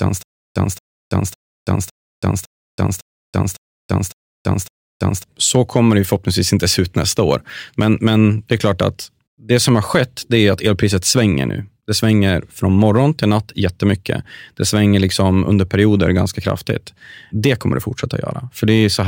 jätteansträngt. Så kommer det förhoppningsvis inte se ut nästa år. Men, men det är klart att det som har skett det är att elpriset svänger nu. Det svänger från morgon till natt jättemycket. Det svänger liksom under perioder ganska kraftigt. Det kommer det fortsätta göra. För det är så